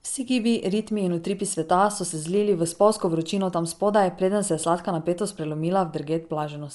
Vsi gibi, ritmi in utripi sveta so se zlili v spolzko vročino tam spodaj, preden se je sladka napetost prelomila v drget blaženosti.